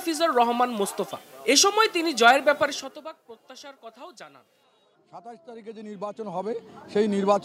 মোস্তাফিজার রহমান মোস্তফা এ সময় তিনি জয়ের ব্যাপারে শতভাগ প্রত্যাশার কথাও জানান সাতাশ তারিখে যে নির্বাচন হবে সেই নির্বাচনে